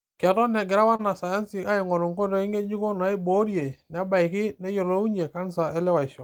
Keton egira wanasayansi aing'oru nkoitoi ng'ejuko naiboorie, nebakie, neyiolounye kansa elewaisho.